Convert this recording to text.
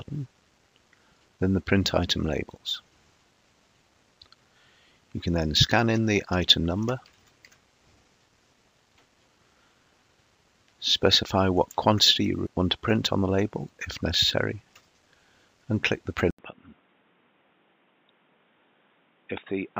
button, then the Print Item Labels. You can then scan in the item number, specify what quantity you want to print on the label if necessary, and click the Print button. If the